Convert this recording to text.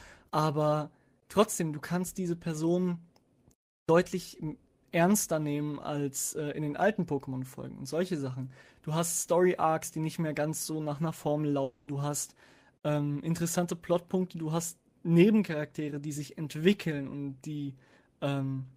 aber trotzdem, du kannst diese Person deutlich ernster nehmen als äh, in den alten Pokémon-Folgen und solche Sachen. Du hast Story-Arcs, die nicht mehr ganz so nach einer Formel laufen, du hast ähm, interessante Plotpunkte, du hast Nebencharaktere, die sich entwickeln und die ähm,